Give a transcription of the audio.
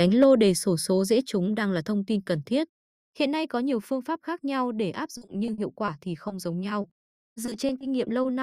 đánh lô đề sổ số dễ trúng đang là thông tin cần thiết. Hiện nay có nhiều phương pháp khác nhau để áp dụng nhưng hiệu quả thì không giống nhau. Dựa trên kinh nghiệm lâu